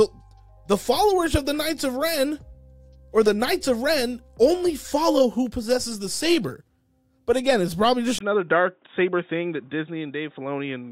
So the followers of the Knights of Ren or the Knights of Ren only follow who possesses the saber. But again, it's probably just another dark saber thing that Disney and Dave Filoni and